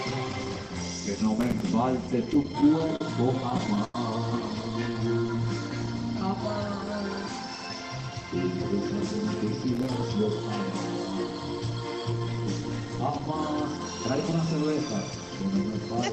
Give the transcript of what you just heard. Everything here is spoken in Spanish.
Que no me falte tu cuerpo jamás, jamás, que no en tu silencio jamás, jamás. Traigo una cerveza, que no me